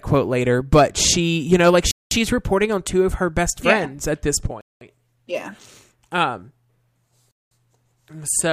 quote later. But she, you know, like she's reporting on two of her best friends yeah. at this point. Yeah. Um. So,